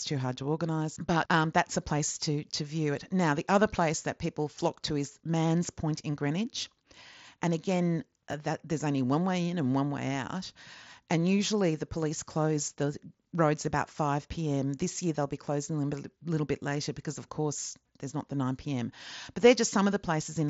too hard to organise. But um, that's a place to, to view it. Now, the other place that people flock to is Manns Point in Greenwich. And again, uh, that there's only one way in and one way out. And usually the police close the roads about 5 p.m. This year they'll be closing them a little bit later because, of course, there's not the 9 p.m. But they're just some of the places in